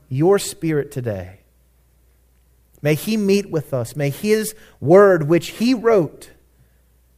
your Spirit today. May He meet with us. May His word, which He wrote,